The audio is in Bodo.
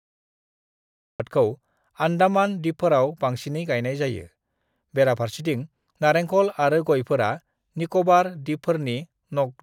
आबादखौ आन्डामान दिपफोराव बांसिनै गायनाय जायो, बेराफारसेथिं नारेंखल आरो गयफोरा निक'बार दिपफोरनि नगदा